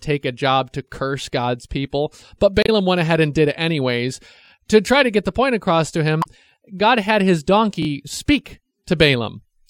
take a job to curse God's people. But Balaam went ahead and did it anyways to try to get the point across to him. God had his donkey speak to Balaam.